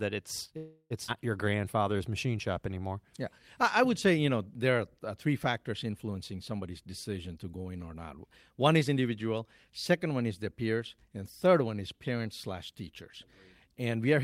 that it's it's not your grandfather's machine shop anymore? Yeah, I, I would say you know there are uh, three factors influencing somebody's decision to go in or not. One is individual, second one is their peers, and third one is parents slash teachers. And we are